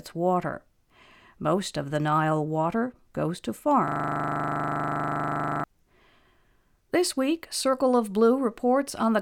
its water. Most of the Nile water goes to farms, This week, Circle of Blue reports on the